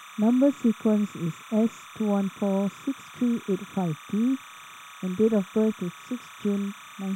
number sequence is S two one four six three eight five D and date of birth is six June